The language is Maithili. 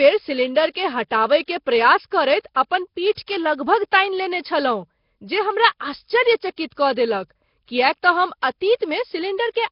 बेर सिलिण्डरकेँ हटाबय के प्रयास करैत अपन पीठ के लगभग तानि लेने छलहुँ जे हमरा आश्चर्यचकित कऽ देलक किएक तँ हम अतीतमे सिलिण्डरकेँ